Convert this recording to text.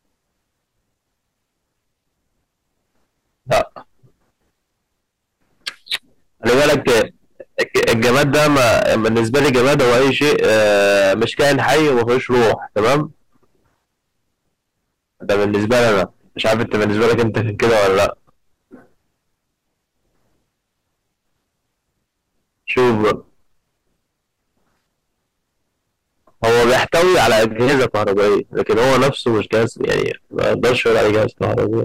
لأ خلي بالك الج- الجماد ده ما بالنسبة لي جماد هو أي شيء آه، مش كائن حي وما فيهوش روح تمام ده بالنسبة لي أنا مش عارف أنت بالنسبة لك أنت كان كده ولا لأ شوف بقى. هو بيحتوي على أجهزة كهربائية لكن هو نفسه مش جهاز يعني ما أقدرش أقول عليه جهاز كهربائي